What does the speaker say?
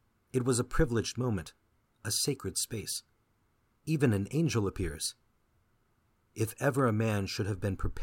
It was a privileged moment, a sacred space. Even an angel appears. If ever a man should have been prepared